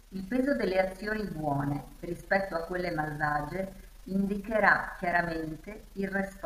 Il peso delle azioni buone rispetto a quelle malvagie indicherà chiaramente il